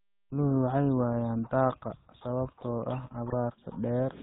Xooluhu waxay waayaan daaqa sababtoo ah abaaraha dheer.